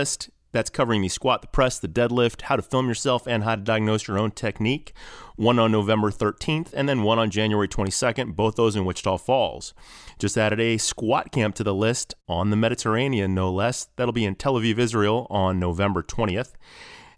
list that's covering the squat, the press, the deadlift, how to film yourself, and how to diagnose your own technique. One on November 13th, and then one on January 22nd, both those in Wichita Falls. Just added a squat camp to the list on the Mediterranean, no less. That'll be in Tel Aviv, Israel on November 20th.